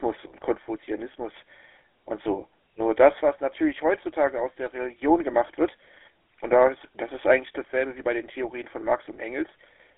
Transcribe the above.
und Konfuzianismus und so. Nur das, was natürlich heutzutage aus der Religion gemacht wird, und das, das ist eigentlich dasselbe wie bei den Theorien von Marx und Engels,